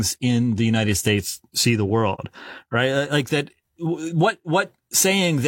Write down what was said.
in the United States see the world, right? Uh, like that what what saying